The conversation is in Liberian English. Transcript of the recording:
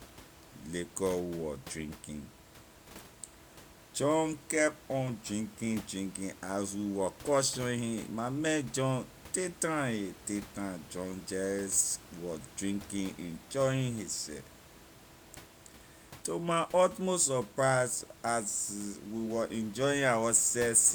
liquor we wor drinking john kept on drinking drinking as we wor cautioning him my man john take time hay take time john jeh was drinking enjoying hisseh to my utmost surprise as we wor enjoying our seh